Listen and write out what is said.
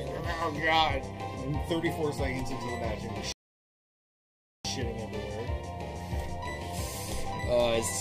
Oh, God. 34 seconds into the match, and you're shitting everywhere. Oh, it's